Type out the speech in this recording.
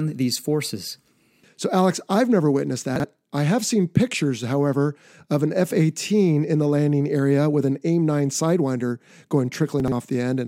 these forces? So, Alex, I've never witnessed that. I have seen pictures, however, of an F 18 in the landing area with an AIM 9 Sidewinder going trickling off the end, and